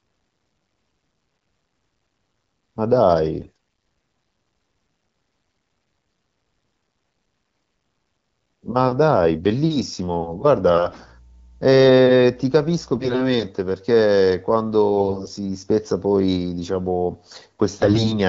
Ma dai, ma dai, bellissimo. Guarda, Eh, ti capisco pienamente perché quando si spezza poi, diciamo, questa linea,